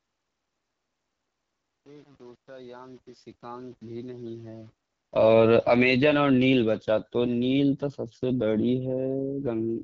गंगा तो है नहीं ठीक दूसरा यांग की सिकांग भी नहीं है और अमेजन और नील बचा तो नील तो सबसे बड़ी है गंग